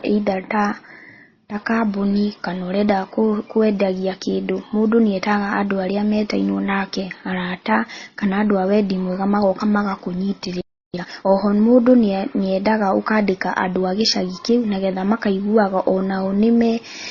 either ta ta kambũni kana ũrenda kũ kwendagia kĩndũ, mũndũ nĩetaga andũ arĩa metainwo nake, arata kana andũ a wendi mwega magoka magakũnyitĩrĩra. Oho mũndũ nĩe nĩendaga ũkandĩka andũ a gĩcagi kĩu nĩgetha makaiguaga onao nĩme